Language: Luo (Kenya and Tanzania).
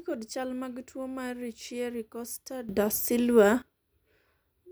kod chal mag tuo mar Richieri Costa Da Silva